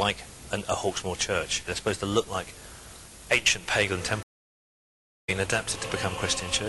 like an, a Hawksmoor church. They're supposed to look like ancient pagan temples been adapted to become Christian